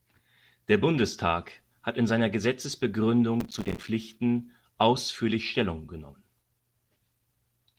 Der Bundestag hat in seiner Gesetzesbegründung zu den Pflichten ausführlich Stellung genommen.